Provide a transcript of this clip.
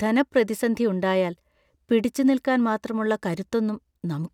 ധനപ്രതിസന്ധി ഉണ്ടായാൽ പിടിച്ചുനിൽക്കാൻ മാത്രമുള്ള കരുത്തൊന്നും